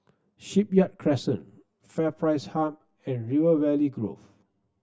Shipyard Crescent FairPrice Hub and River Valley Grove